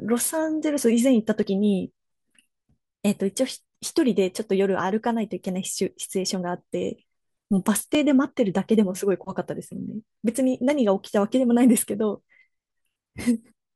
ロサンゼルス以前行った時に、えっと、一応ひ一人でちょっと夜歩かないといけないシチュ、シチュエーションがあって、もうバス停で待ってるだけでもすごい怖かったですよね。別に何が起きたわけでもないんですけど、